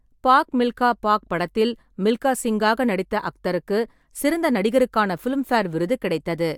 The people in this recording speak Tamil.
‘பாக் மில்கா பாக்’ படத்தில் மில்கா சிங்காக நடித்த அக்தருக்கு சிறந்த நடிகருக்கான ஃபிலிம்பேர் விருது கிடைத்தது.